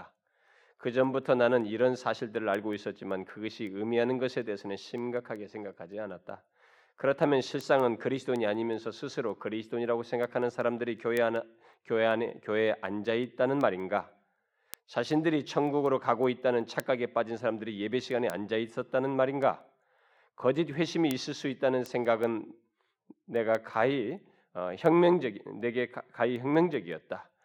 그 전부터 나는 이런 사실들을 알고 있었지만 그것이 의미하는 것에 대해서는 심각하게 생각하지 않았다. 그렇다면 실상은 그리스도인이 아니면서 스스로 그리스도인이라고 생각하는 사람들이 교회 안에, 교회 안에 교회에 앉아 있다는 말인가? 자신들이 천국으로 가고 있다는 착각에 빠진 사람들이 예배 시간에 앉아 있었다는 말인가? 거짓 회심이 있을 수 있다는 생각은 내가 가히 어, 혁명적이 내게 가히 혁명적이었다.